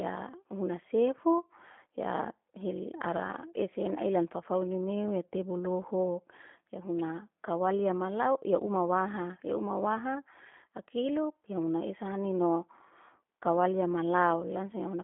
ya huna sefu ya hilara esen ai lan fau- fauni meu etebu lohuk ya huna kawal ya malau yak uma waha ya uma waha ya akelup ya muna esa anino kawal ya malau langsung ya huna